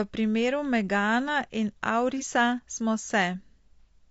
primeru megana in aurisa, smo se.